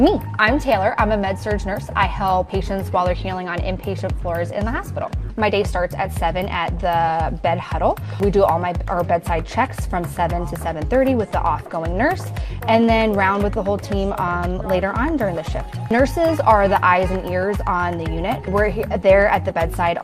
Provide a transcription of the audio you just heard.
me. I'm Taylor. I'm a med surg nurse. I help patients while they're healing on inpatient floors in the hospital. My day starts at 7 at the bed huddle. We do all my our bedside checks from 7 to 7.30 with the off-going nurse, and then round with the whole team um, later on during the shift. Nurses are the eyes and ears on the unit. We're he- there at the bedside